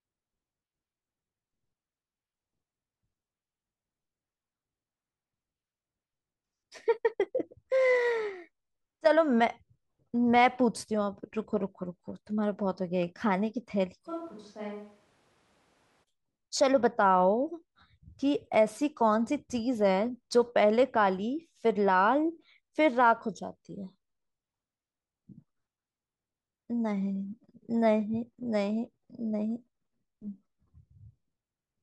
चलो मैं मैं पूछती हूँ अब रुको रुको रुको तुम्हारा बहुत हो गया ये खाने की थैली कौन पूछता है चलो बताओ कि ऐसी कौन सी चीज है जो पहले काली फिर लाल फिर राख हो जाती है नहीं नहीं नहीं नहीं